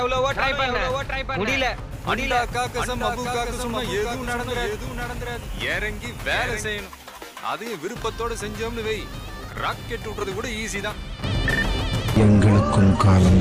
நானும் எவ்வளவோ ட்ரை பண்ணேன் முடியல அண்டா காக்கசம் மபு காக்கசம்னா எதுவும் நடந்துராது இறங்கி வேலை செய்யணும் அதையும் விருப்பத்தோட செஞ்சோம்னு வை ராக்கெட் விட்டுறது கூட ஈஸி தான் எங்களுக்கும் காலம்